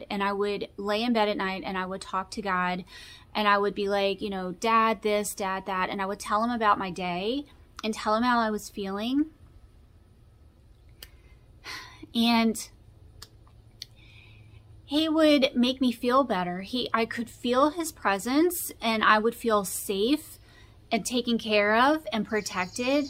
and I would lay in bed at night and I would talk to God, and I would be like, you know, Dad this, Dad that, and I would tell him about my day and tell him how I was feeling, and he would make me feel better. He, I could feel his presence and I would feel safe and taken care of and protected.